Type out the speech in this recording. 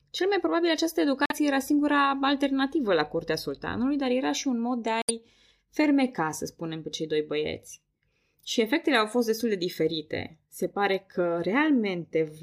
Cel mai probabil această educație era singura alternativă la curtea sultanului, dar era și un mod de a-i fermeca, să spunem, pe cei doi băieți. Și efectele au fost destul de diferite. Se pare că realmente